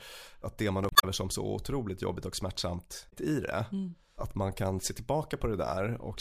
Att det man upplever som så otroligt jobbigt och smärtsamt mitt i det, mm. att man kan se tillbaka på det där och